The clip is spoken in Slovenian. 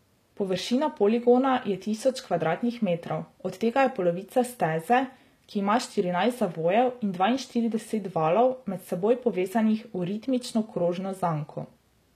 Površina poligona je tisoč kvadratnih metrov, od tega je polovica steze, ki ima štirinajst zavojev in dvainštirideset valov, med seboj povezanih v ritmično krožno zanko.